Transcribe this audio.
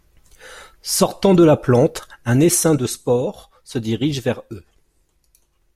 Sortant de la plante, un essaim de spore se dirige vers eux.